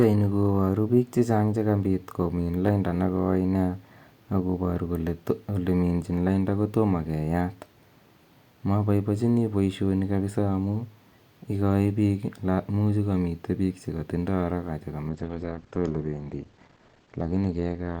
PIchaini koboruu bik chechang chekabit komin lainda nekoi nia akoboruu kole oleminchi lainda kotomo keyat moboiboenchinii boishoni kabisa amun ikoe bik iimuch kokomiten bik chekotinyee haraka chekomoche kochakta ole pendii lakini kekaa